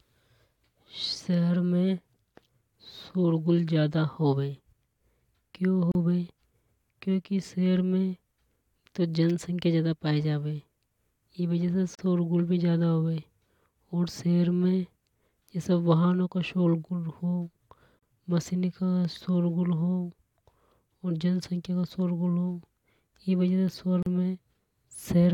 शहर में शोरगुल ज्यादा होवे क्योंकि शहर में जनसंख्या ज्यादा पायी जावे ई वजह से शोरगुल भी ज्यादा होवे और शहर में जैसे वाहनो का शोरगुल का शोरगुल हो। और जनसंख्या का शोरगुल हो। ई वजह से शहर